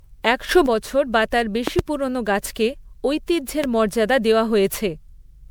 একশো বছর বা তার বেশি পুরনো গাছকে ঐতিহ্যের মর্যাদা দেওয়া হয়েছে।